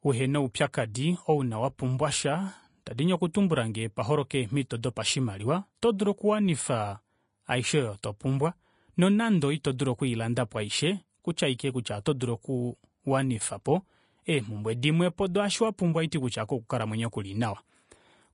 uhena oupyakadi ouna wapumbwasha ndadini okutumbula ngee paholoka eemito dopashimaliwa oto dulu okuwanifa aishe oyo topumbwa nonande ito dulu oku ilandapo aishe okutya aike kutya otodulu okuu wanifapo eembumbwe dimwepo daasho wapumbwa osho haiti kutya oko oku kalamwenyo kuli nawa